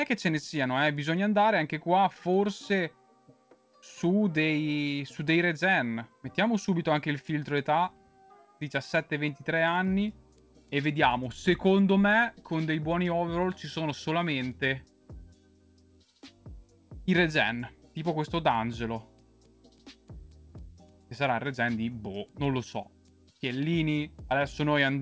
è che ce ne siano, eh? bisogna andare anche qua forse su dei, su dei regen. Mettiamo subito anche il filtro età, 17-23 anni e vediamo. Secondo me, con dei buoni overall ci sono solamente i regen, tipo questo d'Angelo. Che sarà il regen di boh, non lo so. Chiellini, adesso noi